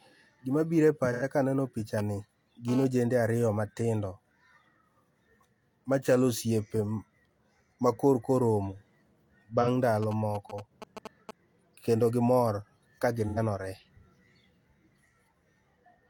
Gima bire pacha kaneno picha ni gin ojende ariyo matindo machalo osiepe ma korko romo bang' ndalo moko kendo gimor ka ginenore.